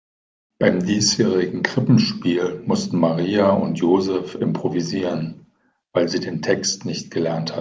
Beim diesjährigen Krippenspiel mussten Maria und Joseph improvisieren, weil sie den Text nicht gelernt